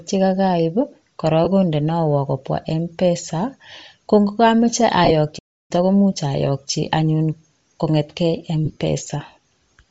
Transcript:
chekoip korong kondonowon kobwa Mpesa kongokomoche ayokyich chito komuch ayokyi anyun kong'eteke Mpesa.